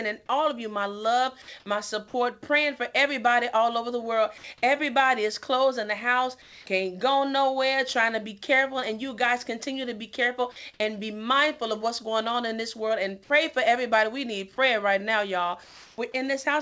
sending all of you my love, my support, praying for everybody all over the world. Everybody is closed in the house, can't go nowhere, trying to be careful. And you guys continue to be careful and be mindful of what's going on in this world and pray for everybody. We need prayer right now, y'all. We're in this house,